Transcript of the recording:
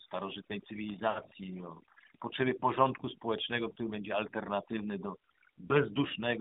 starożytnej cywilizacji, o potrzebie porządku społecznego, który będzie alternatywny do bezdusznego